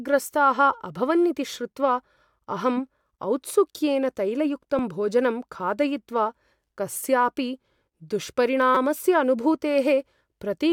रोगग्रस्ताः अभवन् इति श्रुत्वा अहम् औत्सुक्येन तैलयुक्तं भोजनं खादयित्वा कस्यापि दुष्परिणामस्य अनुभूतेः